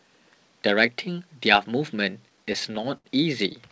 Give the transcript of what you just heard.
directing their movement is not easy